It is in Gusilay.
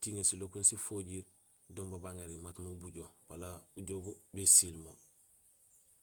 tiŋé silokuum sifojiir, do babaŋéri maat mubujo bala ujool bésiil mo